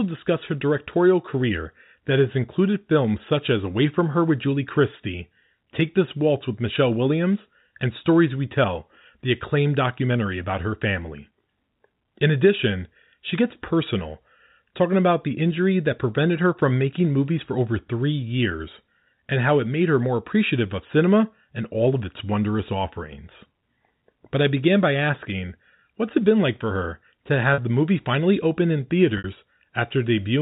discuss her directorial career that has included films such as Away From Her with Julie Christie, Take This Waltz with Michelle Williams, and Stories We Tell, the acclaimed documentary about her family. In addition, she gets personal, talking about the injury that prevented her from making movies for over three years – and how it made her more appreciative of cinema and all of its wondrous offerings. But I began by asking, what's it been like for her to have the movie finally open in theaters after debuting